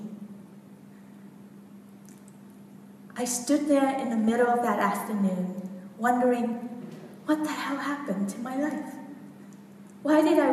I stood there in the middle of that afternoon, wondering what the hell happened to my life? Why did I